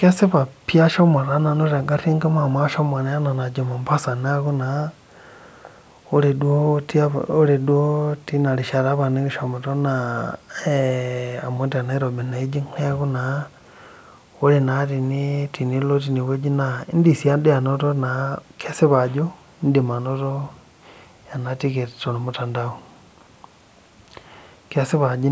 kesipa piih ashomo tengari enkima amu ahomo ena najo Mombasa ore duo teina rishata nikishomoito naa amu tenairobi ijing neeku naa ore tenilo tine wueji naa indiim sii anoto naa kesipa ajo indim anoto ena tiket tormutandao kesipa ajo